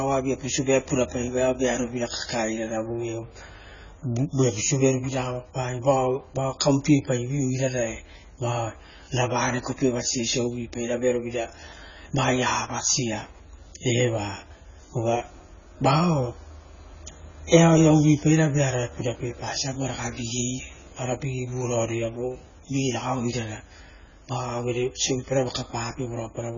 veapaso vavearovira purapai kakae ragui eravoia viapauso veurovi ra avapai arivoro kaupiepaivoi oirara. Rava rekope osio osio uvuipara vearovi ra vaia avasia eva ova vao aia uvupara veavoa purapasia oravigeila irara vavaoia osia uvuipai ra vokapape voia